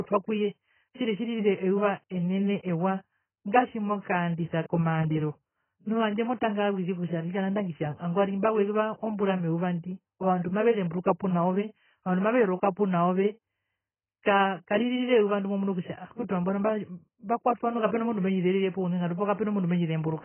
kuye tjiri otjirira eyuva ewa enene tjinene ngatjimokaandisa komaandero nu handje motanga uriri kutja nangwari mbawezirwa ombura meuva ndi ovandu mavezemburuka punaove ovandu maveyoroka punaove kaa karirre eyuva ndimotja mbakwatwa nu kapena mundu ngu mendji zerirepo ouningandu poo kapena mundu ngu mendji zemburuka.